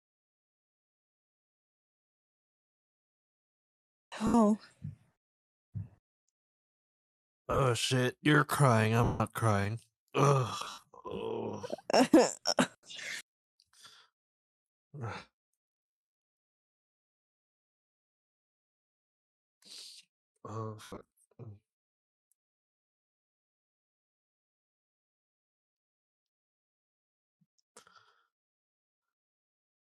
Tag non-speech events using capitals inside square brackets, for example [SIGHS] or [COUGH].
Oh. Oh shit! You're crying. I'm not crying. Ugh. Oh. [SIGHS] [SIGHS] oh fuck.